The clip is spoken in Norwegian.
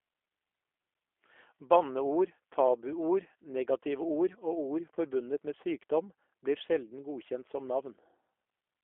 Banneord, tabuord, negative ord og ord forbundet med sykdom blir sjelden godkjent som navn.